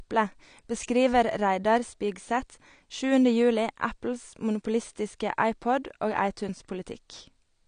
eple" beskriver Reidar Spigseth 7. juli Apples monopolistiske iPod- og iTunes-politikk.